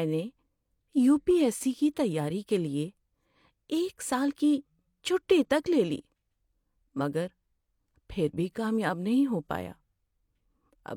نے UPSC کی تیاری کے لیے ایک سال کی چھٹی تک لے لی مگر پھر بھی کامیاب نہیں ہو پایا۔ اب